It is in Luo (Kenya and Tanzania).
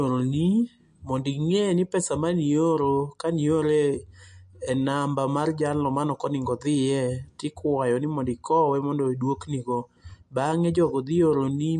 mioroni monding'e ni pesa manioro kaniore e namba mar jalno manokonego odhiye tikwayo ni mondikowe mondo dwoknigo. Bang'e jogo dhi oroni